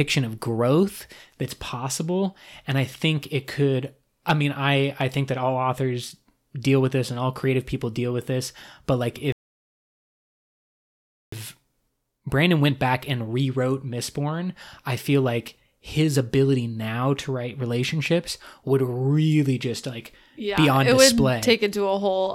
of growth that's possible and i think it could i mean i i think that all authors deal with this and all creative people deal with this, but like if Brandon went back and rewrote Mistborn, I feel like his ability now to write relationships would really just like yeah, be on it display. Would take it to a whole